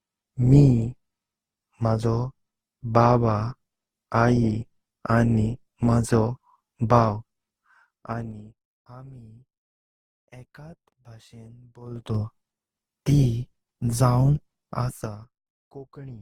मी म्हाजो बाब। आई आनि म्हाजो भाव आनि आमी एकांत भाषाव बोलतो ती जावन आसा कोंकणी।